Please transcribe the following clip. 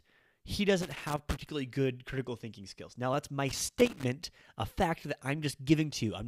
he doesn't have particularly good critical thinking skills. Now, that's my statement, a fact that I'm just giving to you. I'm